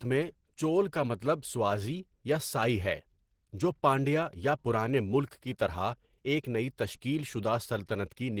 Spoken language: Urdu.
میں، چول کا مطلب سوازی یا سائی ہے جو پانڈیا یا پرانے ملک کی طرح ایک نئی تشکیل شدہ سلطنت کی